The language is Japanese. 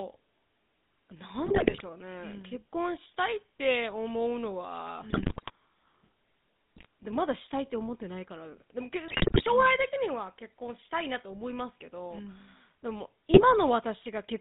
うなんででしょうね、結婚したいって思うのは、でまだしたいって思ってないからでも将来的には結婚したいなと思いますけど、でも今の私が結